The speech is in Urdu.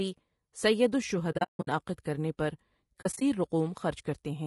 سیدالشہداؑ منعقد کرنے پر کثیر رقوم خرچ کرتے ہیں